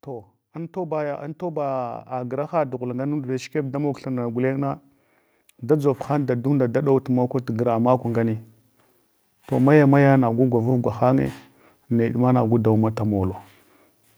To antobaya antoba a graha duhul ngulenla dashikeb da mog thine gulena da dʒov han dadunda ɗawu tumak gra maku ngare. To maya maya nagu gwavuv giva hange neɗma nagu da ummata molo.